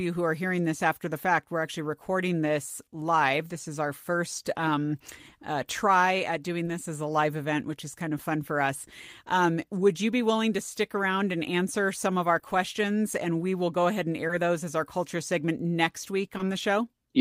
you who are hearing this after the fact, we're actually recording this live. This is our first um, uh, try at doing this as a live event, which is kind of fun for us. Um, would you be willing to stick around and answer some of our questions? And we will go ahead and air those as our culture segment next week on the show. You